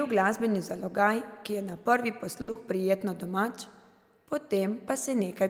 glasbeni zalogaj, ki je na prvi posluh prijetno domač, potem pa se nekaj